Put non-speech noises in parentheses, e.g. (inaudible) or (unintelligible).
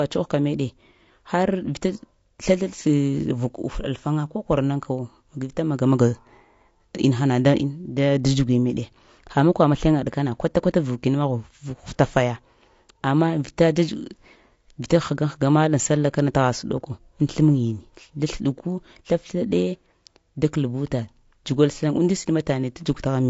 tsoghka-tsoghka meɗe har vita da slə-slə (unintelligible) vuk ufaɗa, al-faŋa ko kwaranaŋ kawo vita maga tə inaha na da-da dzugwi meɗe, ha makwa masleŋaɗ kana kwata-kwata vukin ma hutafaya amma vita dzadz, vita həŋhəga-ma sallah təgha səɗoko aŋ sləmiŋni da sləɗuku ko slef-sliya ɗe da kalavuta dzugwal sal umnda siɗ ma taŋ neɗ ta dzug təghŋ va